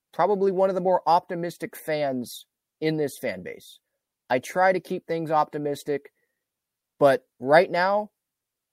probably one of the more optimistic fans in this fan base. I try to keep things optimistic, but right now